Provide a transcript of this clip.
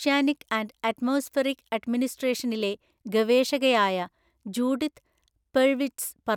oceanic and atmospheric അഡ്മിനിസ്‌ട്രേഷനിലെ ഗവേഷകയായ Judith Perlwitz